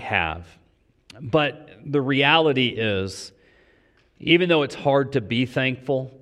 have. But the reality is, even though it's hard to be thankful,